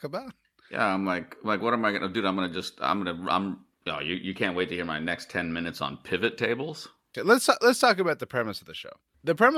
about? Yeah, I'm like, like what am I gonna, dude? I'm gonna just, I'm gonna, I'm Oh, you, you can't wait to hear my next 10 minutes on pivot tables? let's let's talk about the premise of the show. The premise